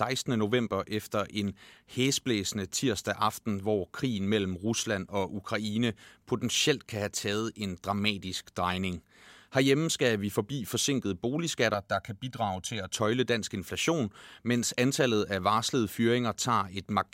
16. november efter en hæsblæsende tirsdag aften, hvor krigen mellem Rusland og Ukraine potentielt kan have taget en dramatisk drejning. Herhjemme skal vi forbi forsinkede boligskatter, der kan bidrage til at tøjle dansk inflation, mens antallet af varslede fyringer tager et